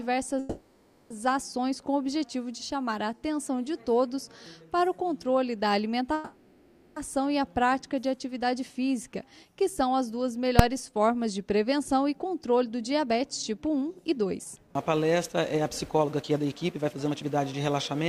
diversas ações com o objetivo de chamar a atenção de todos para o controle da alimentação e a prática de atividade física, que são as duas melhores formas de prevenção e controle do diabetes tipo 1 e 2. A palestra é a psicóloga que é da equipe, vai fazer uma atividade de relaxamento